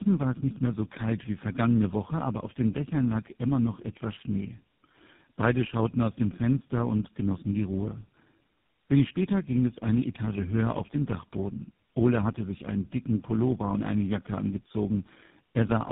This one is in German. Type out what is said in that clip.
war es nicht mehr so kalt wie vergangene Woche, aber auf den Dächern lag immer noch etwas Schnee. Beide schauten aus dem Fenster und genossen die Ruhe. Wenig später ging es eine Etage höher auf den Dachboden. Ole hatte sich einen dicken Pullover und eine Jacke angezogen. Er sah